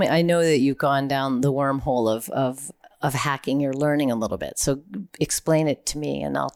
me, I know that you've gone down the wormhole of, of of hacking you're learning a little bit. So explain it to me, and I'll